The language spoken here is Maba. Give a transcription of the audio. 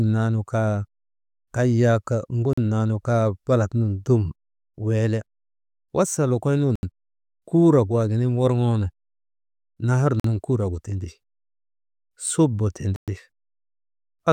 naanu kaa, kay yak ŋun naa nu kaa, balat nun dum weele, wasa lokoynun kuurak waaginiŋ worŋoonu, nahar nun kuuragu tindi, subu tindi,